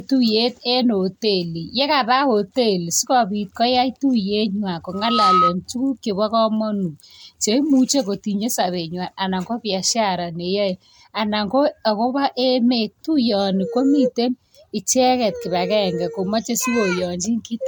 tuyet en hoteli. Kapa hoteli si kopit koyai tuyet nyuan kong'alalen tuguk cheba kamanut. Tuguk che imuche kotinye sabenywan ana ko biashara neyai. Tuiyoni komiten ichegen kibagenge komache si koyanchin kiit